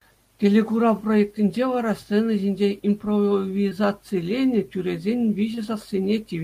Телекурав проектӗнче вара сцена ҫинче импровизациленӗ, тӳресен виҫӗ сассине